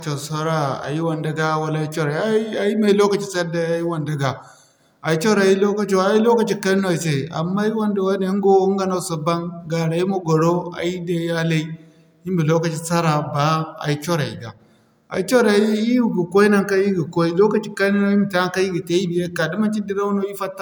sara ay wande ga wala ay coro ga, ay ay'ma ay lokaci sara day ay wande ga. Ay coray lokaco ay lokaci kayna no i se amma ay wande wane ay ɲga no si ban gaara ay ma gwaro ay da iyalai, ir ma lokaci sara, ba ay coray ga. Ay coray ir ga koy naŋkaŋ ir ga koy lokaci kayna no ir ma te haŋkaŋ ir ga te ir ma yee ka'ka da manci diraw no ir fatta